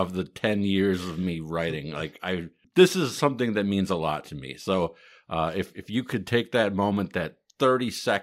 of the 10 years of me writing like i this is something that means a lot to me so uh, if, if you could take that moment that 30 seconds